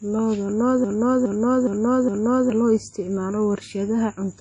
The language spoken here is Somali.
Lo'da lo'da loo isticmaalo warshadaha cuntada.